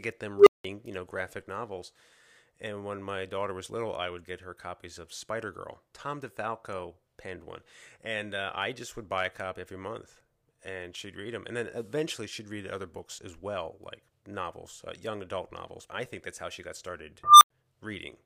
get them reading, you know, graphic novels. And when my daughter was little, I would get her copies of Spider Girl. Tom DeFalco penned one, and uh, I just would buy a copy every month, and she'd read them, and then eventually she'd read other books as well, like novels, uh, young adult novels. I think that's how she got started reading,